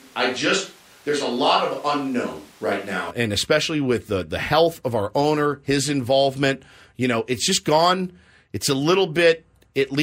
I just there's a lot of unknown right now, and especially with the the health of our owner, his involvement. You know, it's just gone. It's a little bit. It